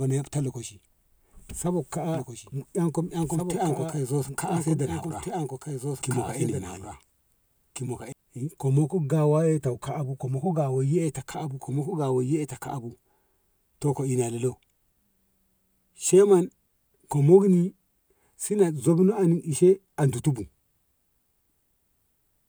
sai na yabte ki lokaci sabog ka a em kom em kom te em ka sai da na habra muka eni komo ko gawa ko eh bu komo ga wai ye ka a bu to ka ina lolo ciyaman ko mokni sina zokni ani yin ishe a duti bu